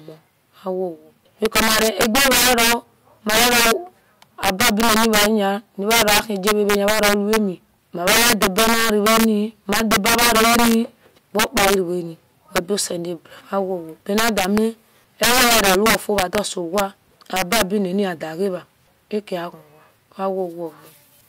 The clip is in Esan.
omo wi wowo because agenyarere woababininuwaya uwe-eahigrava welumi mamaedabanarean madabava rean wopa irevani webi oselebua wa wo wo anidami eqeuwoewofio wasuwa aba binini nadigewa akia ghon-ghon wa wowo omo